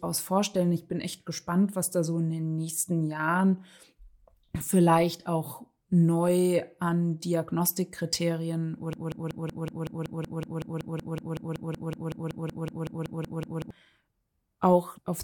vorstellen, ich bin echt gespannt, was da so in den nächsten Jahren vielleicht auch neu an Diagnostikkriterien oder auch auf